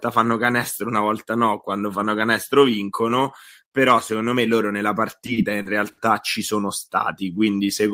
fanno canestro, una volta no, quando fanno canestro vincono, però secondo me loro nella partita in realtà ci sono stati, quindi